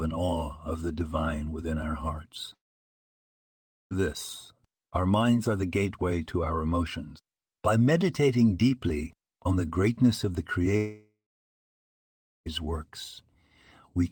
and awe of the divine within our hearts. this our minds are the gateway to our emotions. By meditating deeply, on the greatness of the Creator His works, we